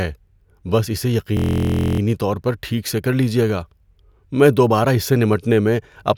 ہے، بس اسے یقینی طور پر ٹھیک سے کر لیجیے گا۔ میں دوبارہ اس سے نمٹنے میں